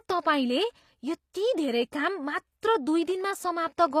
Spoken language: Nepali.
तपाईँले यति धेरै काम मात्र दुई दिनमा समाप्त